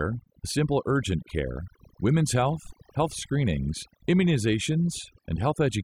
simple urgent care, women's health, health screenings, immunizations, and health